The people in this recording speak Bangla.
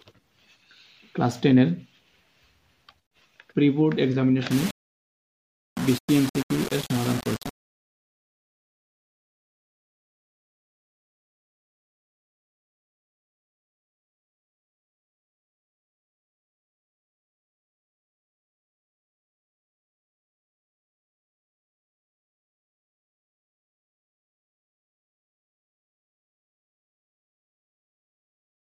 ক্লাস টেনের প্রি বোর্ড এক্সামিনেশনের বিশটি এমসিকিউ এর সমাধান করেছি